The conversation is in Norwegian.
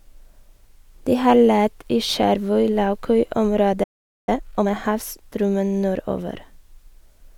De har lett i Skjervøy-Laukøy-området, og med havstrømmen nordover.